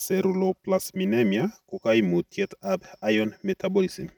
Aceruloplasminemia ko kaimutyet ab iron metabolism